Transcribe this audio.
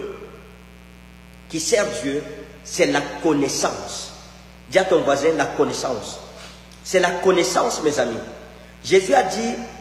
qui sert Dieu, c'est la connaissance. Dis à ton voisin la connaissance. C'est la connaissance, mes amis. Jésus a dit,